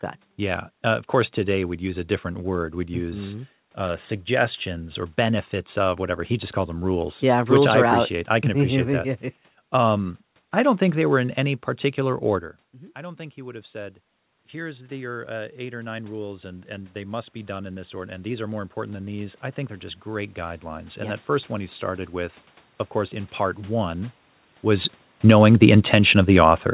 God. Yeah. Uh, of course, today we'd use a different word. We'd mm-hmm. use mm-hmm. uh, suggestions or benefits of whatever. He just calls them rules. Yeah, rules which I are appreciate. Out. I can appreciate that. Um, I don't think they were in any particular order. Mm-hmm. I don't think he would have said, here's the your uh, eight or nine rules and and they must be done in this order and these are more important than these i think they're just great guidelines and yes. that first one he started with of course in part one was knowing the intention of the author